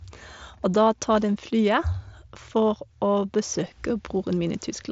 Og da tar dem flyet for å besøke broren min i Tyskland.